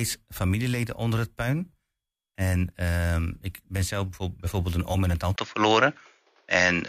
steeds familieleden onder het puin. En ehm, ik ben zelf bijvoorbeeld een oom en een tante verloren. En